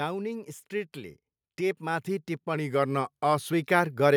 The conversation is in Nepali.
डाउनिङस्ट्रिटले टेपमाथि टिप्पणी गर्न अस्वीकार